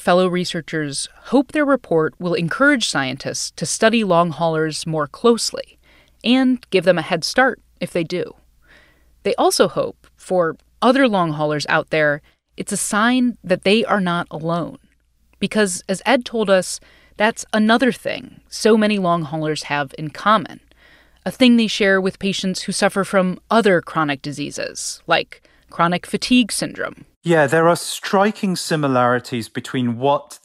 fellow researchers hope their report will encourage scientists to study long haulers more closely and give them a head start if they do. They also hope, for other long haulers out there, it's a sign that they are not alone. Because, as Ed told us, that's another thing so many long haulers have in common a thing they share with patients who suffer from other chronic diseases, like chronic fatigue syndrome yeah, there are striking similarities between what